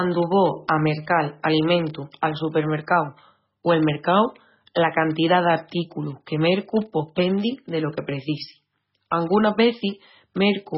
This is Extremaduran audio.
Quandu vo a mercal alimentus al supermercau o el mercau, la cantidá d'artículus que mercu pos pendi delo que precisi. Angunas vezis mercu